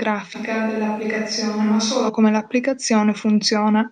grafica dell'applicazione ma solo come l'applicazione funziona.